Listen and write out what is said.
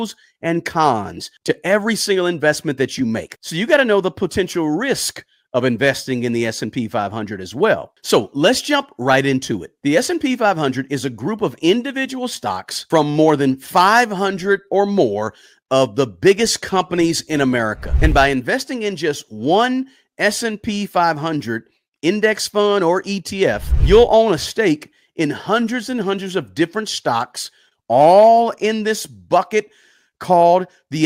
and cons to every single investment that you make. So you got to know the potential risk of investing in the S&P 500 as well. So, let's jump right into it. The S&P 500 is a group of individual stocks from more than 500 or more of the biggest companies in America. And by investing in just one S&P 500 index fund or ETF, you'll own a stake in hundreds and hundreds of different stocks all in this bucket called the